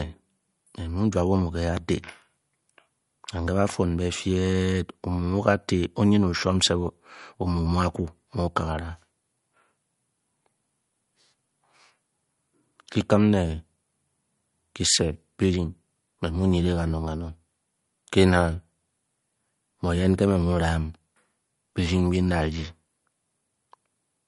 me mu njwa bana omu ké kafi, nang ké bá fun bé fiat. omu ke’kati onyu o-chwom omu mu’a ku’ mu okaga ka, kikim kyise byirying me mu nydeng kanong-kanong kena ume o’yen ke’ mu ram’a byirying bi da ryi,